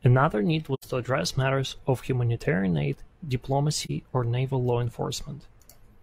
Another need was to address matters of humanitarian aid, diplomacy, or naval law enforcement.